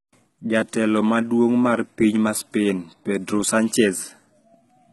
Jatelo maduong` mar piny ma Spain Pedro Sanchez